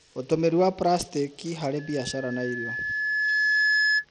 ũtũmĩri wa pracitĩki harĩ biashara na irio.